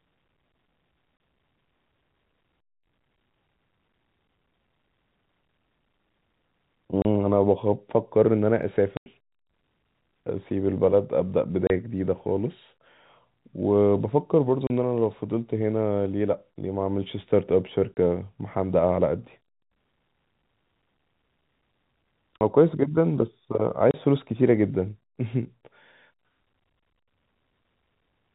أمم، أنا بخ- بفكر إن أنا أسافر أسيب البلد أبدأ بداية جديدة خالص وبفكر برضو إن أنا لو فضلت هنا ليه لأ ليه ما أعملش ستارت أب شركة محندقة على قدي هو كويس جدا بس عايز فلوس كتيرة جدا